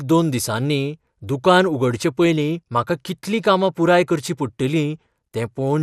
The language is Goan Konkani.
दोन दिसांनी दुकान उगडचे पयलीं म्हाका कितलीं कामां पुराय करचीं पडटलीं तें पळोवन